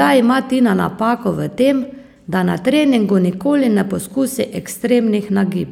ima Tina napako v tem, da na treningu nikoli ne poskusi ekstremnih nagibov.